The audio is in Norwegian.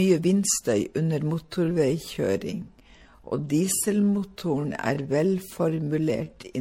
mye vindstøy under motorveikjøring, og dieselmotoren er velformulert